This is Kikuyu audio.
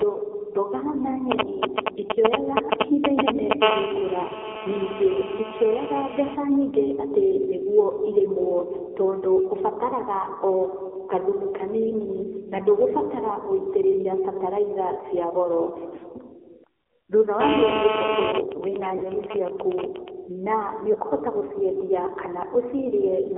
mboga na nyeni itioyaga ihinda inene igĩkũra, ningĩ itioyaga mbeca nyingĩ ati nĩguo irĩmwo tondũ ũmbataraga o gathumu kanini na ndũgumbatara gũitĩrĩria bataraitha cĩa goro. Thutha wa mieri itatu wĩna nyeni ciaku na níĩ ũkũhota gũciendia kana ũrĩe